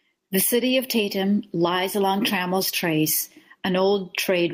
The city of Tatum lies along Trammel's Trace, an old trade